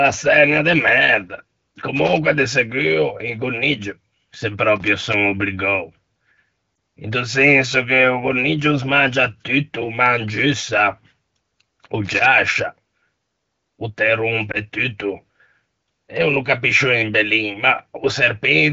çernia de merda, comonque de seguo un coniggio, se pròprio son obbligou. Into senso che o coniggio o smangia tutto, o mangiussa, o giascia, o te rompe tutto, e o no capisce un bellin, ma o serpente,